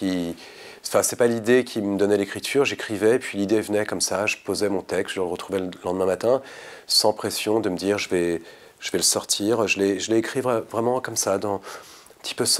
qui, enfin c'est pas l'idée qui me donnait l'écriture. J'écrivais, puis l'idée venait comme ça. Je posais mon texte, je le retrouvais le lendemain matin, sans pression de me dire je vais, je vais le sortir. Je l'ai, je l'ai écrit vraiment comme ça, dans, un petit peu seul,